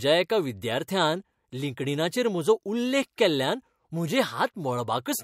एका विद्यार्थ्यान लिंक्डीनाचेर म्हजो उल्लेख केल्ल्यान म्हजे हात मळबाकच